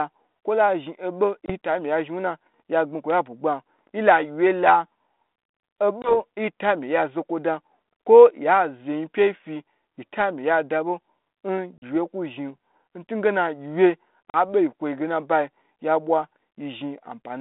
kwo la zhin oboh n yita mi ya gbni kwo yan n bu gban, yila gyiwye la abo nyitami ya za kwo dan kwo ya zo yin pye yi fi yita mi ya da bon n gyiwye ku zhin ntegnea ai bu nkwo i ntuge yabwa yi zhin anpani